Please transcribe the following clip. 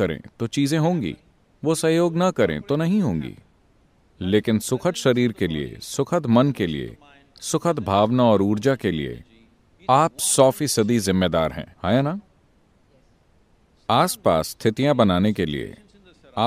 करें तो चीजें होंगी वो सहयोग ना करें तो नहीं होंगी लेकिन सुखद शरीर के लिए सुखद मन के लिए सुखद भावना और ऊर्जा के लिए आप सौ फीसदी जिम्मेदार हैं है ना आसपास स्थितियां बनाने के लिए